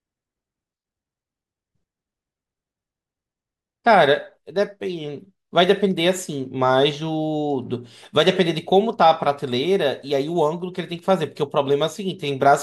Cara, depende. Vai depender, assim, mais do, do- Vai depender de como tá a prateleira e aí o ângulo que ele tem que fazer. Porque o problema é o seguinte, tem braço